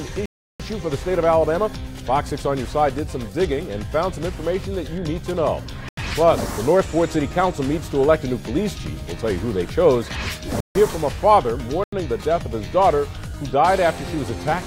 issue for the state of Alabama? Fox 6 on your side did some digging and found some information that you need to know. Plus, the North City Council meets to elect a new police chief. We'll tell you who they chose. We'll hear from a father mourning the death of his daughter who died after she was attacked